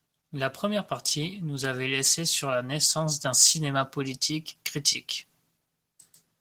La première partie nous avait laissés sur la naissance d'un cinéma politique critique.